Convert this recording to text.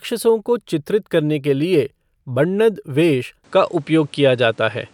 राक्षसों को चित्रित करने के लिए 'बण्णद वेष' का उपयोग किया जाता है।